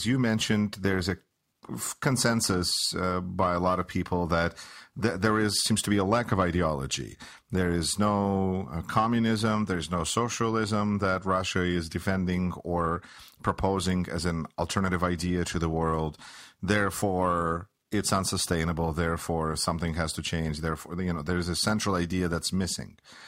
you mentioned, there's a consensus uh, by a lot of people that there is seems to be a lack of ideology. There is no uh, communism, there is no socialism that Russia is defending or proposing as an alternative idea to the world. Therefore, it's unsustainable. Therefore, something has to change. Therefore, you know, there is a central idea that's missing.